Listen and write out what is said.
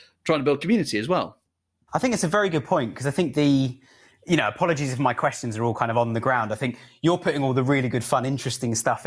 trying to build community as well. I think it's a very good point because I think the you know, apologies if my questions are all kind of on the ground. I think you're putting all the really good, fun, interesting stuff